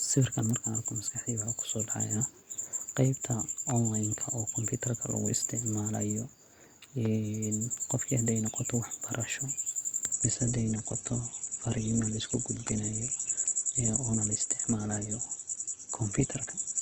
Sawirkan markan arko maskaxdeyda waxa kusodaca gebta online oo computer laguisticmalayo, gofka xaday nogoto wax barasha mise haday nogoto farima liskugudbinayo iyo ona laisticmalayo computer